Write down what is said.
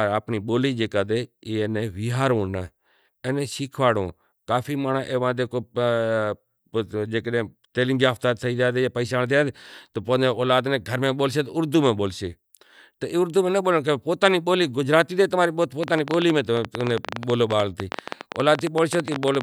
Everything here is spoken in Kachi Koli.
آنپڑی بولی ناں شیکھاڑو اماں را کافی مانڑو بھنڑے گیا جاں پیشے واڑا تھئی گیا تو گھر میں بولشیں تو اڑدو میں بولشیں تو اڑدو میں ناں بولنڑ کھپے پوتاں نیں بولی گجراتی سے تو پوتاں نی بولی گجراتی میں بولو اولاد زے